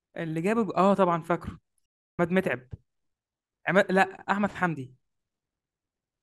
اللي جاب اه طبعا فاكره عماد متعب عماد لا احمد حمدي